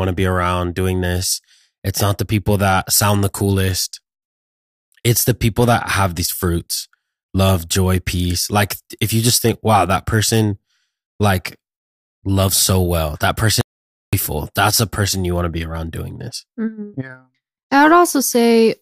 want to be around doing this it's not the people that sound the coolest it's the people that have these fruits love joy peace like if you just think wow that person like love so well. That person joyful. That's the person you want to be around doing this. Mm-hmm. Yeah. I would also say